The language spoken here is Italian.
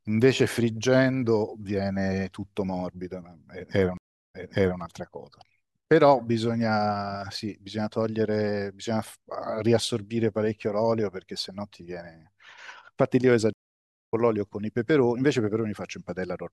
Invece friggendo viene tutto morbido, ma è- era un'altra cosa. Però bisogna, sì, bisogna togliere, bisogna f- riassorbire parecchio l'olio perché sennò ti viene... Infatti lì ho esagerato con l'olio e con i peperoni, invece i peperoni li faccio in padella